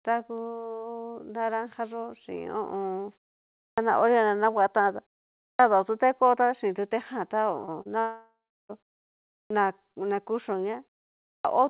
ta ngu naranja yó xhin ho o on. zanahoria na nanguatán tá, kadao tute kó ta xhin tutejan tá ha a an na na na kuchio ñá ta